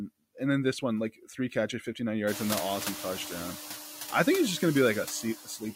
and then this one like three catches, fifty nine yards, and the awesome touchdown. I think he's just gonna be like a, se- a sleeper